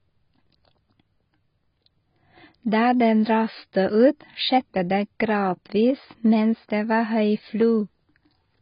Da den raste ut, skjedde det gradvis mens det var høy flo.